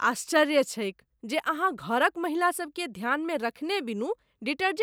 आश्चर्य छैक जे अहाँ घरक महिलासबकेँ ध्यानमे रखने बिनु डिटर्जेंट